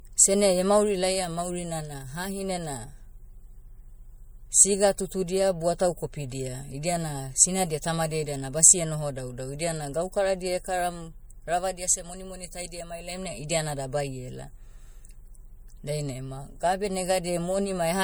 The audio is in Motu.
seneai emauri laiam maurina na hahine na, siga tutudia buatau kopidia. Idia na, sinadia tamadia ida na basie noho daudau idia na gaukaradia ekaram, ravadia seh monimoni taidia emailaim na idia nada baiela. Dainai ma gabe negadiai moni ma eha